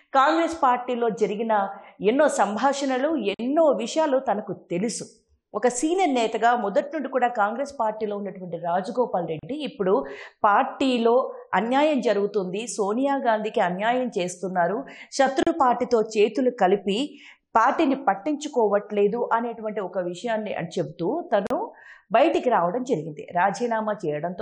కాంగ్రెస్ పార్టీలో జరిగిన ఎన్నో సంభాషణలు ఎన్నో విషయాలు తనకు తెలుసు ఒక సీనియర్ నేతగా మొదటి నుండి కూడా కాంగ్రెస్ పార్టీలో ఉన్నటువంటి రాజగోపాల్ రెడ్డి ఇప్పుడు పార్టీలో అన్యాయం జరుగుతుంది సోనియా గాంధీకి అన్యాయం చేస్తున్నారు శత్రు పార్టీతో చేతులు కలిపి పార్టీని పట్టించుకోవట్లేదు అనేటువంటి ఒక విషయాన్ని అని చెబుతూ తను బయటికి రావడం జరిగింది రాజీనామా చేయడంతో